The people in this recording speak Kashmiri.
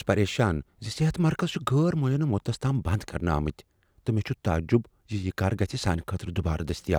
پریشان زِ صحت مرکز چھ غٲر معینہ مدتس تام بنٛد كرنہٕ آمُت تہٕ مے٘ چُھ تعجِب زِ یہ کر گژھِ سانِہ خٲطرٕ دوبارٕ دٔستیاب۔